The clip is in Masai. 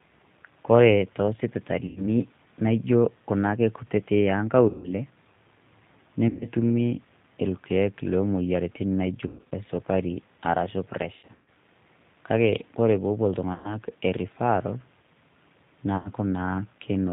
Kore to sipitali naijo kuna ake nkuititi e nkaulele, nemeetum ilkiek le moyarritin naijo esukari arashu presha. Kaki kore pee epoo iltung'anak erifaral naaku naa keinoot